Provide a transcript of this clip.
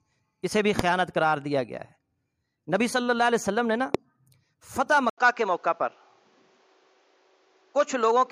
इसे भी ख़यानत करार दिया गया है नबी सल्लल्लाहु अलैहि वसल्लम ने ना फ़तेह मक्का के मौका पर कुछ लोगों के